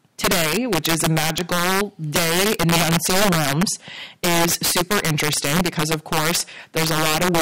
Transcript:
today, which is a magical day in the unseen realms, is super interesting because, of course, there's a lot of